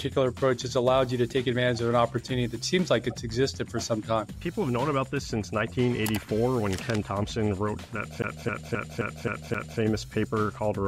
particular approach that's allowed you to take advantage of an opportunity that seems like it's existed? it for some time. People have known about this since 1984 when Ken Thompson wrote that famous paper called